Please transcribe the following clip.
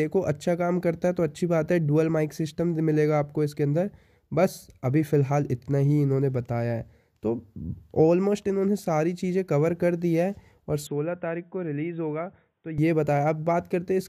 देखो अच्छा काम करता है तो अच्छी बात है डुअल माइक सिस्टम मिलेगा आपको इसके अंदर बस अभी फ़िलहाल इतना ही इन्होंने बताया है तो ऑलमोस्ट इन्होंने सारी चीज़ें कवर कर दी है और 16 तारीख को रिलीज़ होगा तो ये बताया अब बात करते हैं इसके